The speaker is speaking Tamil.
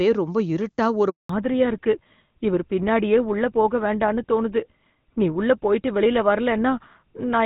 ரொம்ப இருட்டா ஒரு மாதிரியா இருக்கு, இவர் பின்னாடியே உள்ள போக வேண்டான்னு தோணுது. நீ உள்ள போயிட்டு வெளியில வரலன்னா நான்